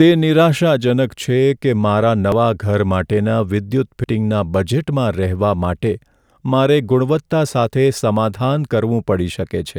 તે નિરાશાજનક છે કે મારા નવા ઘર માટેના વિદ્યુત ફિટિંગના બજેટમાં રહેવા માટે મારે ગુણવત્તા સાથે સમાધાન કરવું પડી શકે છે.